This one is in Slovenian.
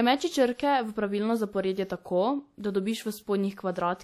Premeči črke v pravilno zaporedje tako, da dobiš v spodnjih kvadratkih